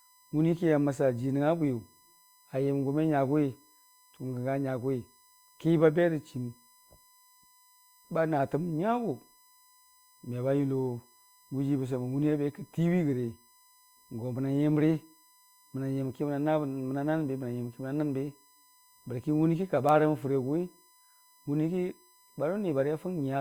wumiki aməsa jii nəngnga bwiyʊ ayəm gʊ me nyagʊwi tə gʊ nyagʊwi nibabe rə chiim ba naatəm nyagʊ me ba yəlo gujiiwu n’ tiiwii gəri go mənan yəmri mənən yəmki na n'naai, be bərki n'wunii ki ka baraman furii a gʊwi wuniiki banʊ nibari afʊng n'nyiyar.